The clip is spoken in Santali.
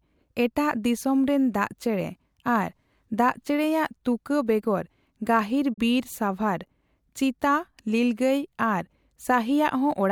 ᱮᱴᱟᱜ ᱫᱤᱥᱚᱢ ᱨᱤᱱ ᱫᱟᱜᱪᱮᱬᱮ ᱟᱨ ᱫᱟᱜᱮᱸᱬᱮ ᱭᱟᱜ ᱛᱩᱠᱟᱹ ᱵᱮᱜᱚᱨ, ᱜᱟᱹᱦᱤᱨ ᱵᱤᱨ ᱥᱟᱸᱵᱷᱟᱨ, ᱪᱤᱛᱟᱹ ᱞᱤᱞᱜᱟᱹᱭ ᱟᱨ ᱥᱟᱦᱤ ᱭᱟᱜ ᱦᱚᱸ